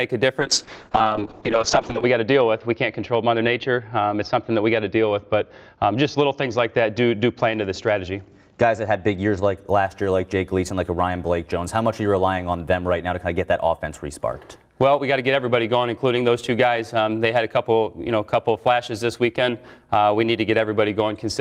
make a difference. Um, you know, it's something that we got to deal with. We can't control Mother Nature. Um, it's something that we got to deal with, but um, just little things like that do, do play into the strategy. Guys that had big years like last year, like Jake and like a Ryan Blake Jones, how much are you relying on them right now to kind of get that offense resparked? Well, we got to get everybody going, including those two guys. Um, they had a couple, you know, a couple flashes this weekend. Uh, we need to get everybody going